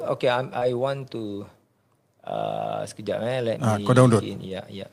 okay, I'm, I want to, uh, sekejap eh, let ah, me. Kau download. Ya, ya, yeah, Yeah,